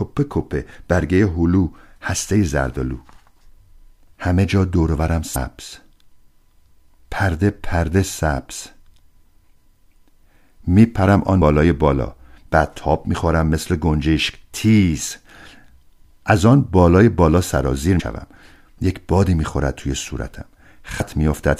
کپه کپه برگه هلو هسته زردالو همه جا دورورم سبز پرده پرده سبز پرم آن بالای بالا بعد تاب خورم مثل گنجشک تیز از آن بالای بالا سرازیر شوم یک بادی خورد توی صورتم خط میافتد